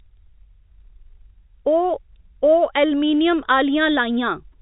ओह् ओह् एल्मीनियम आह्‌लियां लाइयां।